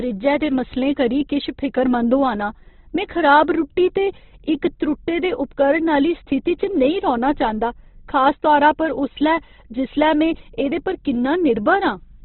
फ्रिज्जै दे मसलें करी किश फिकरमंद होआ नां, में खराब रुट्टी ते इक त्रुट्टे दे उपकरण आह्‌ली स्थिति च नेईं रौह्ना चांह्दा, खास तौरा पर उसलै जिसलै में एह्दे पर किन्ना निर्भर आं।